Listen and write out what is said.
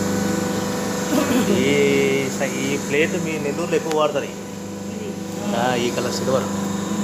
ఈ ఈ ప్లేట్ మీ నెల్లూరులో ఎక్కువ వాడతారు ఈ కలర్ సిల్వర్